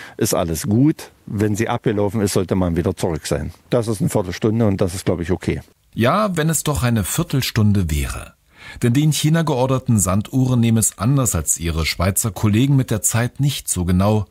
ist alles gut. Wenn sie abgelaufen ist, sollte man wieder zurück sein. Das ist eine Viertelstunde und das ist, glaube ich, okay. Ja, wenn es doch eine Viertelstunde wäre. Denn die in China georderten Sanduhren nehmen es anders als ihre Schweizer Kollegen mit der Zeit nicht so genau.